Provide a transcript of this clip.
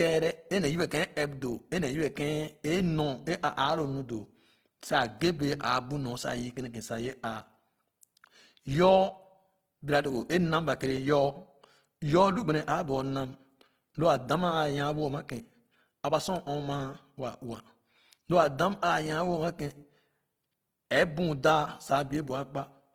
kɛɛre é ne yebe kèn ɛp doo é ne yebe ken é nor a ãã ãã lo nu doo sa ghe bɛɛ a bu nu sa yii kene keǹ sa ye aa yoo bɛga doo é nam ba kɛɛrɛ yoo yoo lu gbene ãã bornam lo a dam ah nwa-wo ama keń aba sor o ɔmaa waa ɛɛ buɔ daah sa a bie bu akpa